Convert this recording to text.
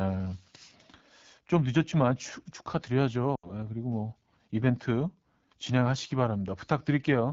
예. 좀 늦었지만 축, 축하드려야죠. 예, 그리고 뭐 이벤트 진행하시기 바랍니다. 부탁드릴게요.